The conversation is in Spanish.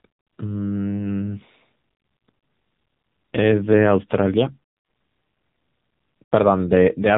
Mm, es de Australia, perdón, de, de